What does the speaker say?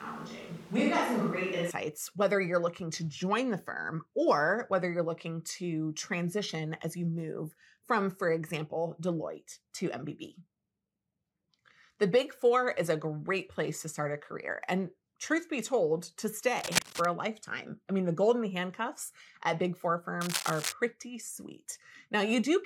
challenging. We've got some great insights whether you're looking to join the firm or whether you're looking to transition as you move from, for example, Deloitte to MBB. The Big Four is a great place to start a career, and truth be told, to stay for a lifetime. I mean, the golden handcuffs at big four firms are pretty sweet. Now, you do